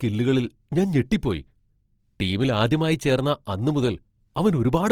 സ്കില്ലുകളിൽ ഞാൻ ഞെട്ടിപ്പോയി, ടീമിൽ ആദ്യമായി ചേർന്ന അന്ന് മുതൽ അവൻ ഒരുപാട്